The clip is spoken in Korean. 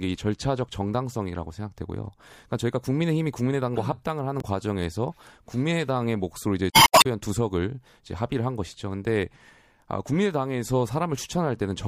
게 이 절차적 정당성이라고 생각되고요. 그러니까 저희가 국민의힘이 국민의당과 음. 합당을 하는 과정에서 국민의당의 몫으로 이제 최고위원 두 석을 이제 합의를 한 것이죠. 근데 아, 국민의당에서 사람을 추천할 때는